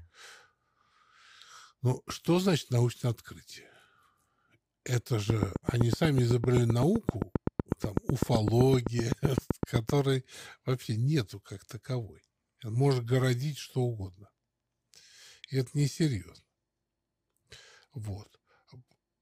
Ну, что значит научное открытие? Это же они сами изобрели науку, там, уфология, которой вообще нету как таковой. Может городить что угодно. И это несерьезно. Вот